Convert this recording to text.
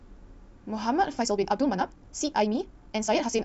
Muhamad Faisal Bin Abdul Manap Seet Ai Mee and Syed Hussein